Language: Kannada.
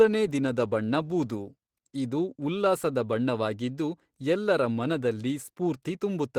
ಮೂರನೇ ದಿನದ ಬಣ್ಣ ಬೂದು, ಇದು ಉಲ್ಲಾಸದ ಬಣ್ಣವಾಗಿದ್ದು ಎಲ್ಲರ ಮನದಲ್ಲಿ ಸ್ಪೂರ್ತಿ ತುಂಬುತ್ತದೆ.